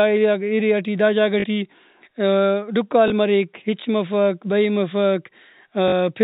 ایریا کہ اے area T دا جاگہ ٹی ڈکال مریک ہچ مفک بئے مفک